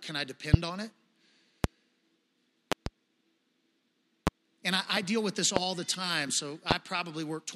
Can I depend on it? And I, I deal with this all the time, so I probably work